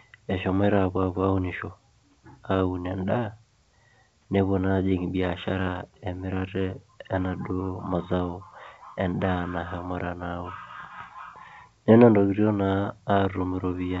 eshomoita naa apuo aaunisho aaun edaa nepuo naa aji biashara enaa emirare enaduo mazao endaa nashomoita naa aaun nenotoikituo naa apuo aatum iropiyani